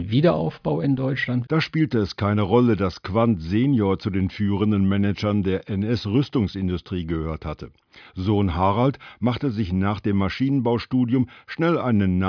Wiederaufbau in Deutschland. Da spielte es keine Rolle, dass Quandt Senior zu den führenden Managern der NS-Rüstungsindustrie gehört hatte. Sohn Harald machte sich nach dem Maschinenbaustudium schnell einen